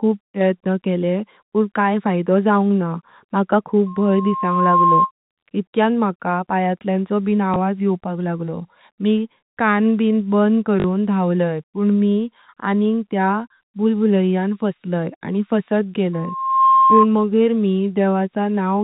खूप प्रयत्न केले पण काय फ़ायदो जावनाक न्हा मका खूप भ्याय डिसांग लागलो। इतक्यान मका पायातल्यांचे बिन आवाज योवपाक लागलो मी काम ब बंद करून धावलो पण मी आणि त्या भूलभुलैयां फसलो आणि फसत गेलो। पण मागेर मी देवाचा नाव